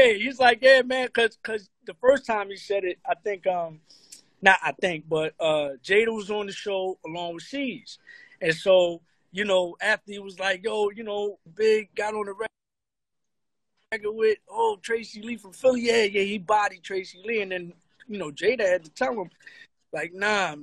He's like, yeah, man, cause cause the first time he said it, I think um not I think, but uh Jada was on the show along with She's. And so, you know, after he was like, yo, you know, Big got on the record with oh Tracey Lee from Philly. Yeah, yeah, he bodied Tracey Lee. And then, you know, Jada had to tell him, like, nah,